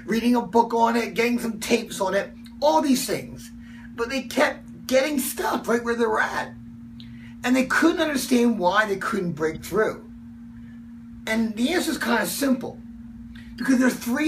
reading a book on it, getting some tapes on it, all these things. But they kept getting stuck right where they were at. And they couldn't understand why they couldn't break through. And the answer is kind of simple because there are three